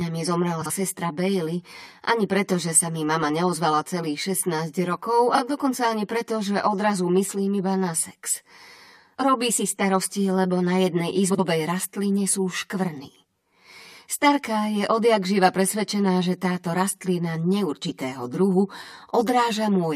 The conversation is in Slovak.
zomrela sestra Bailey, ani preto, že sa mi mama neozvala celých 16 rokov a dokonca ani preto, že odrazu myslím iba na sex. Robí si starosti, lebo na jednej izbovej rastline sú škvrny. Starka je odjak živa presvedčená, že táto rastlina neurčitého druhu odráža môj